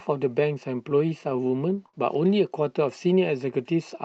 of the bank's employees are women but only A quarter of senior executives